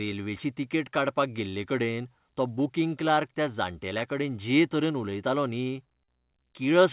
रेल्वेची तिकेट काडपाक गेल्ले कडेन तो बूकिंग क्लार्क त्या जाण्टेल्याकडेन जे तरेन उलयतालो न्ही, किळस